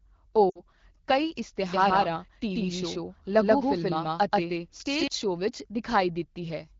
ਉਹ ਕਈ ਇਸ਼ਤਿਹਾਰਾਂ, ਟੀਵੀ ਸ਼ੋਅ, ਲਘੂ ਫ਼ਿਲਮਾਂ ਅਤੇ ਸਟੇਜ ਸ਼ੋਅ ਵਿੱਚ ਦਿਖਾਈ ਦਿੱਤੀ ਹੈ।